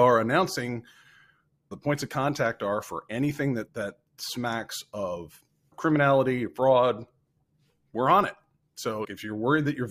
are announcing the points of contact are for anything that that smacks of criminality, fraud. We're on it. So if you're worried that your